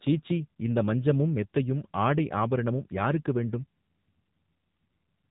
சீச்சீ இந்த மஞ்சமும் மெத்தையும் ஆடை ஆபரணமும் யாருக்கு வேண்டும்.